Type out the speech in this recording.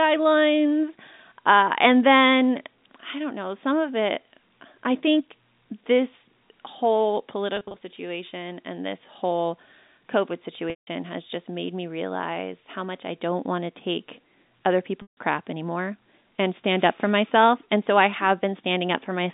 guidelines. Uh, and then, I don't know, some of it, I think this whole political situation and this whole COVID situation has just made me realize how much I don't want to take other people's crap anymore and stand up for myself. And so I have been standing up for myself